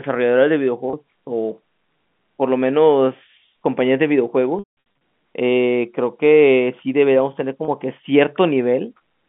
desarrolladores de videojuegos, o por lo menos compañías de videojuegos, eh, creo que sí deberíamos tener como que cierto nivel,